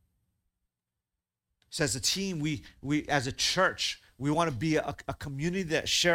So as a team, we we as a church, we want to be a, a community that shares